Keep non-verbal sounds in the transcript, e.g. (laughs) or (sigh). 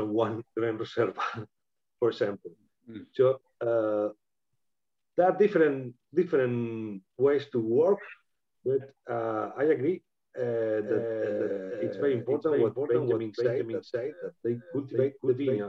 2001 (laughs) Grand Reserva, for example. Mm. So uh, there are different, different ways to work, but uh, I agree uh, that it's very important what Benjamin said, that they cultivate the vineyard